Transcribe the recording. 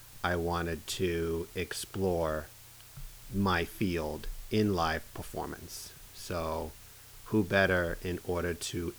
I wanted to explore my field in live performance. So, who better in order to